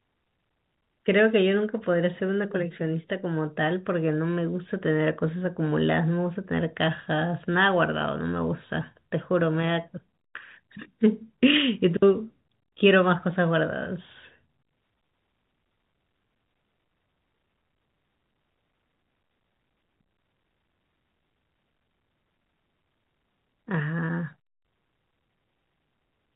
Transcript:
Creo que yo nunca podré ser una coleccionista como tal porque no me gusta tener cosas acumuladas, no me gusta tener cajas, nada guardado, no me gusta. Te juro, me da Y tú, quiero más cosas guardadas. Ajá,